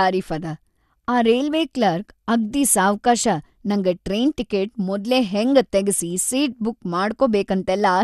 ತಾರೀಫದ, ಆ railway clerk ಅಗ್ದೀ ಸಾವ್ಕಾಶ ನಂಗ ಟ್ರೇನ್‌ ಟಿಕಿಟ್‌ ಮೊದ್ಲೆ ಹೆಂಗ ತಗಿಸಿ ಸೀಟ್‌ ಬುಕ್‌ ಮಾಡ್ಕೊಬೇಕಂತೆಲ್ಲಾ